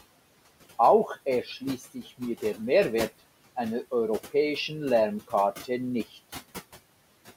Auch erschließt sich mir der Mehrwert einer europäischen Lärmkarte nicht.